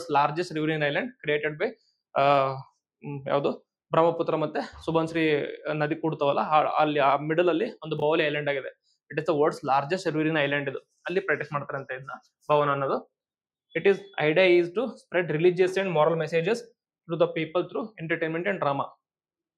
largest riverine island created by ಯಾವುದು ಬ್ರಹ್ಮಪುತ್ರ ಮತ್ತು ಸುಭನ್ಶ್ರೀ ನದಿ ಕೂಡ್ತಾವಲ್ಲ ಅಲ್ಲಿ ಆ ಮಿಡಲಲ್ಲಿ ಒಂದು ಬೌಲಿ ಐಲ್ಯಾಂಡ್ ಆಗಿದೆ it is the world's largest riverine island ಇದು ಅಲ್ಲಿ ಪ್ರಾಕ್ಟೀಸ್ ಮಾಡ್ತಾರೆ ಅಂತ ಇದನ್ನ ಭವನ ಅನ್ನೋದು it is idea is to spread religious and moral messages to the people through entertainment and drama